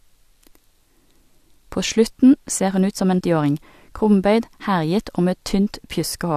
På slutten ser hun ut som en 70-åring, krumbøyd, herjet og med tynt pjuskehår.